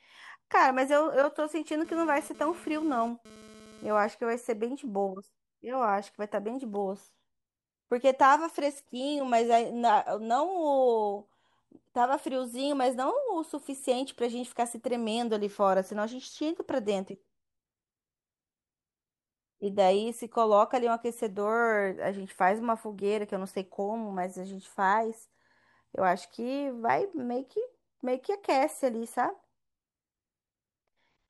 Cara, mas eu, eu tô sentindo que não vai ser tão frio, não. Eu acho que vai ser bem de boas. Eu acho que vai estar bem de boas. Porque tava fresquinho, mas aí na- não o. Tava friozinho, mas não o suficiente pra gente ficar se tremendo ali fora, senão a gente tinha ido pra dentro. E daí se coloca ali um aquecedor, a gente faz uma fogueira, que eu não sei como, mas a gente faz. Eu acho que vai meio que, meio que aquece ali, sabe?